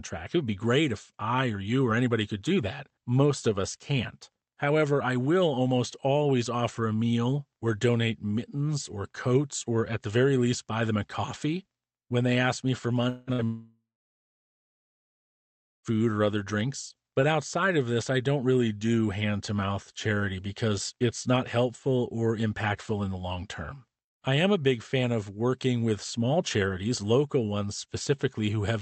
track. It would be great if I or you or anybody could do that. Most of us can't. However, I will almost always offer a meal or donate mittens or coats or at the very least buy them a coffee when they ask me for money and I'm food or other drinks. But outside of this, I don't really do hand to mouth charity because it's not helpful or impactful in the long term. I am a big fan of working with small charities, local ones specifically, who have